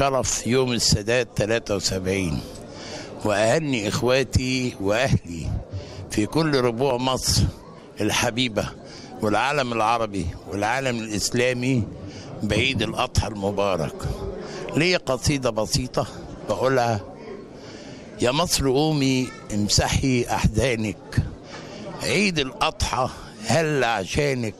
الشرف يوم السادات 73 واهني اخواتي واهلي في كل ربوع مصر الحبيبه والعالم العربي والعالم الإسلامي بعيد الأضحى المبارك لي قصيدة بسيطة بقولها يا مصر قومي امسحي أحزانك عيد الأضحى هل عشانك